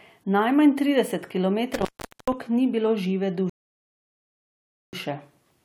Najmanj trideset kilometrov naokrog ni bilo žive duše.